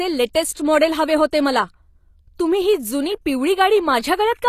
Latest model हवे होते मला. तुम्ही ही जुनी पिवळी गाडी माझ्या गळ्यात का